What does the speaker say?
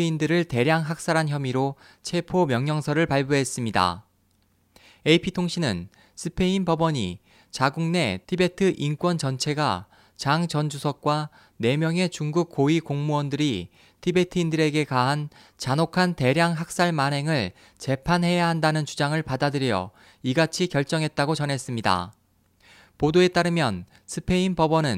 티베트인들을 대량 학살한 혐의로 체포 명령서를 발부했습니다. AP통신은 스페인 법원이 자국 내 티베트 인권 전체가 장전 주석과 4명의 중국 고위 공무원들이 티베트인들에게 가한 잔혹한 대량 학살 만행을 재판해야 한다는 주장을 받아들여 이같이 결정했다고 전했습니다. 보도에 따르면 스페인 법원은